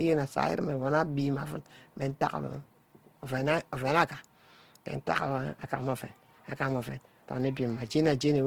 nguro mme îben nte gwan gben menh after ufu yen anor aria. uyen anari 'go' usar mme abbe. anor ani abinne ónor